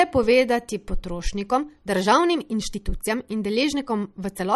povedati potrošnikom, državnim inštitucijam in deležnikom v